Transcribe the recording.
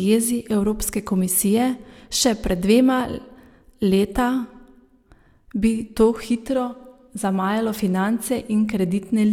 jezi Evropske komisije, še pred dvema leta bi to hitro zamajalo finance in kreditne